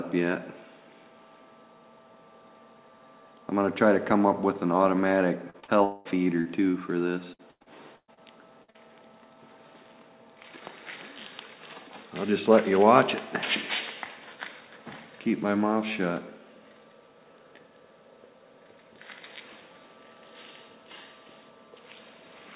yet. I'm going to try to come up with an automatic pellet feeder too for this. I'll just let you watch it. Keep my mouth shut.